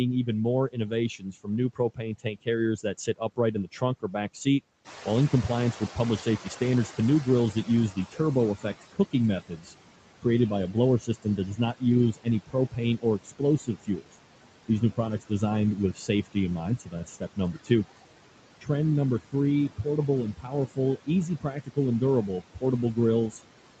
even more innovations from new propane tank carriers that sit upright in the trunk or back seat while in compliance with published safety standards to new grills that use the turbo effect cooking methods created by a blower system that does not use any propane or explosive fuels. These new products designed with safety in mind, so that's step number two. Trend number three portable and powerful, easy, practical, and durable. Portable grills